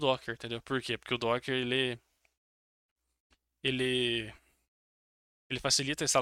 Docker, entendeu? Por quê? Porque o Docker, ele... Ele... Ele facilita a